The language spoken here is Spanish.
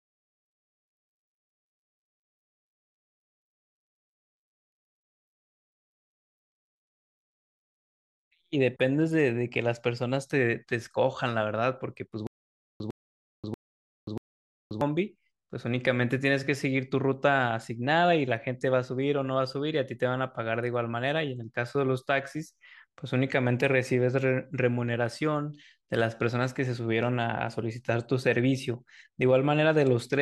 Y dependes de, de que las personas te, te escojan, la verdad, porque pues combi, pues únicamente tienes que seguir tu ruta asignada y la gente va a subir o no va a subir y a ti te van a pagar de igual manera. Y en el caso de los taxis, pues únicamente recibes re- remuneración de las personas que se subieron a, a solicitar tu servicio. De igual manera, de los